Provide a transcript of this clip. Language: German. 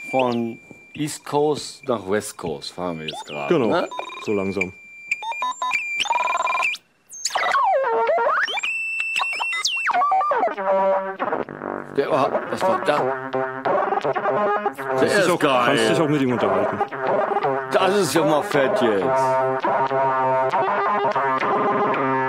von East Coast nach West Coast, fahren wir jetzt gerade. Genau, ne? so langsam. Der, oh, was war das? das ist auch, geil. Kannst dich auch mit ihm unterhalten. Das ist ja mal fett jetzt.